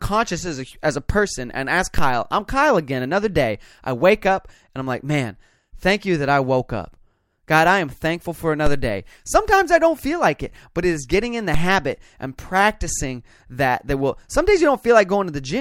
conscious as a, as a person, and as Kyle, I'm Kyle again another day. I wake up and I'm like, man, thank you that I woke up. God, I am thankful for another day. Sometimes I don't feel like it, but it is getting in the habit and practicing that that will some days you don't feel like going to the gym,